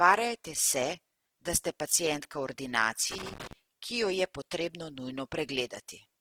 Pretvarjajte se, da ste pacientka v ordinaciji, ki jo je potrebno nujno pregledati.